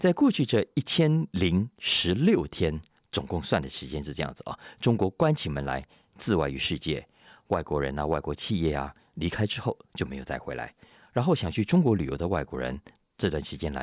在过去这一千零十六天，总共算的时间是这样子啊，中国关起门来自外于世界。外国人啊，外国企业啊，离开之后就没有再回来。然后想去中国旅游的外国人，这段时间来